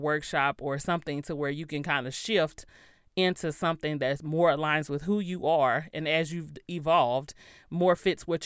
workshop or something to where you can kind of shift into something that's more aligns with who you are and as you've evolved more fits what